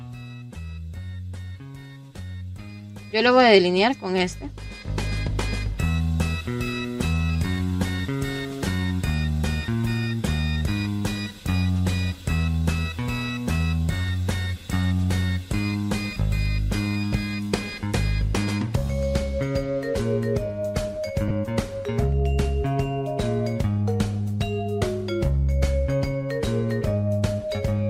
Yo lo voy a delinear con este.